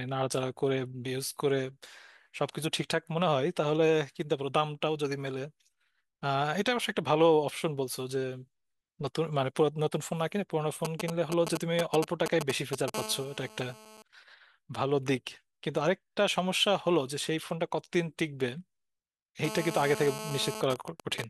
নাড়াচাড়া করে ইউজ করে সবকিছু ঠিকঠাক মনে হয় তাহলে কিনতে পারো দামটাও যদি মেলে আহ এটা অবশ্য একটা ভালো অপশন বলছো যে নতুন মানে পুরা- নতুন ফোন না কিনে পুরোনো ফোন কিনলে হলো যে তুমি অল্প টাকায় বেশি ফিচার পাচ্ছ এটা একটা ভালো দিক কিন্তু আরেকটা সমস্যা হলো যে সেই ফোনটা কতদিন টিকবে এইটা কিন্তু আগে থেকে নিশ্চিত করা ক- কঠিন